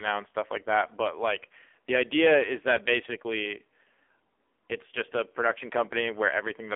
now and stuff like that. But like the idea is that basically it's just a production company where everything that